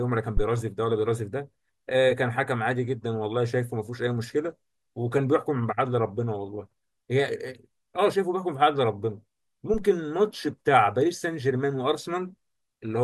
ولا كان بيرازف ده ولا بيرازف ده آه، كان حكم عادي جدا والله شايفه ما فيهوش اي مشكله وكان بيحكم بعدل ربنا والله هي اه آه، شايفه بيحكم بعدل ربنا ممكن الماتش بتاع باريس سان جيرمان وارسنال اللي